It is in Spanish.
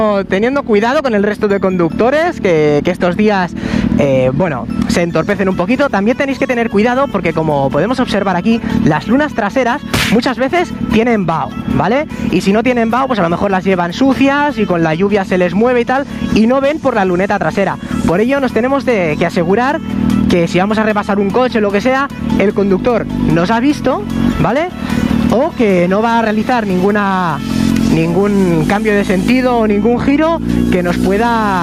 teniendo cuidado con el resto de conductores, que, estos días, eh, bueno, se entorpecen un poquito. También tenéis que tener cuidado porque, como podemos observar aquí, las lunas traseras muchas veces tienen vaho. ¿vale? Y si no tienen vaho, pues a lo mejor las llevan sucias y con la lluvia se les mueve y tal, y no ven por la luneta trasera. Por ello nos tenemos que asegurar que si vamos a repasar un coche o lo que sea, el conductor nos ha visto, ¿vale? O que no va a realizar ninguna ningún cambio de sentido o ningún giro que nos pueda